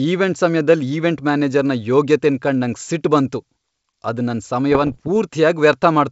Event ಸಮ್ಯದಲ್ event ಮ್ಯಾನೇಜರ್ನ ಯೋಗ್ಯತೆನ್ ಕಂಡ್ ನಂಗ್ ಸಿಟ್ ಬಂತು, ಅದ್ ನನ್ ಸಮ್ಯವನ್ ಪೂರ್ತಿಯಾಗ್ ವ್ಯರ್ಥ ಮಾಡ್ತು.